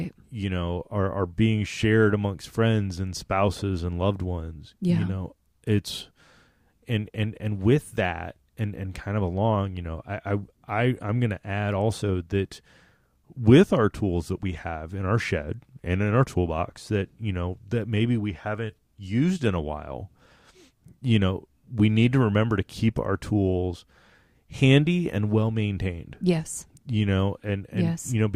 You know, are are being shared amongst friends and spouses and loved ones. Yeah. You know, it's and and and with that and and kind of along, you know, I I, I I'm gonna add also that with our tools that we have in our shed and in our toolbox that you know that maybe we haven't used in a while, you know, we need to remember to keep our tools handy and well maintained. Yes. You know, and, and yes. you know,